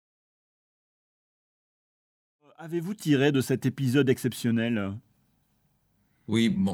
notamment à ses débuts. Quelles leçons avez-vous tirées de cet épisode exceptionnel oui, bon,